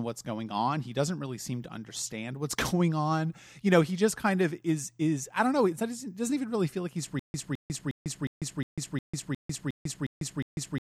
what's going on. He doesn't really seem to understand what's going on. You know, he just kind of is is I don't know. It doesn't, even really feel like he's